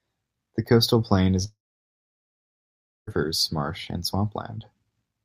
The coastal plain is rivers, marsh, and swampland.